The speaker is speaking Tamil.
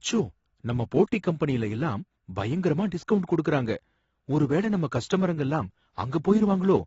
அச்சோ! நம்ம போட்டி கம்பெனில எல்லாம் பயங்கரமா டிஸ்கௌண்ட் கொடுக்கறாங்க, ஒரு வேல நம்ம கஸ்டமருங்க எல்லாம் அங்க போயிருவாங்களோ?